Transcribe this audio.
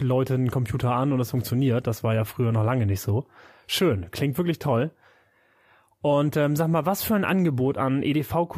Leute einen Computer an und es funktioniert. Das war ja früher noch lange nicht so. Schön, klingt wirklich toll. Und ähm, sag mal, was für ein Angebot an EDV-Kursen